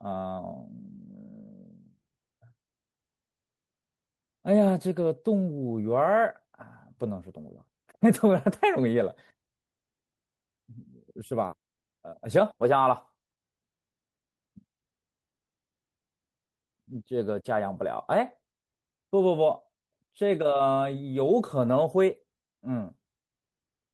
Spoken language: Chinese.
啊、嗯哎呀，这个动物园儿啊，不能是动物园儿，动物园儿太容易了，是吧？呃，行，我想好了，这个家养不了。哎，不不不，这个有可能会，嗯，